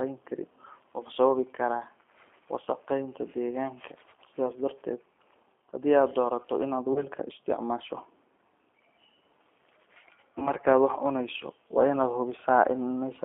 karin wuxuu sababi karaa wasakheynta deegaanka. Sidaas darteed, haddii aad doorato in aad welka isticmaasho marka aad wax cuneyso, waa in aad hubisaa in meesha